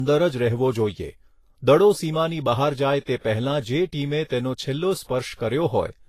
અંદર જ રહેવો જોઇએ, દડો સીમાની બહાર જાય તે પહેલાં જે ટીમે તેનો છેલ્લો સ્પર્શ કર્યો હોય